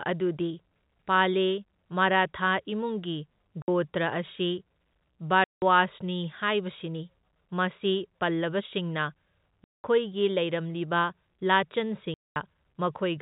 ꯑꯗꯨꯗꯤ ꯄꯥꯂꯦ, ꯃꯔꯥꯊꯥ ꯏꯃꯨꯡꯒꯤ ꯒꯣꯇ꯭ꯔ ꯑꯁꯤ ꯚꯥꯔꯗ꯭ꯋꯥꯖꯅꯤ ꯍꯥꯏꯕꯁꯤꯅꯤ, ꯃꯁꯤ ꯄꯜꯂꯕꯁꯤꯡꯅ ꯃꯈꯣꯏꯒꯤ ꯂꯩꯔꯝꯂꯤꯕ ꯂꯥꯆꯟꯁꯤꯡꯗ ꯃꯈꯣꯏꯒ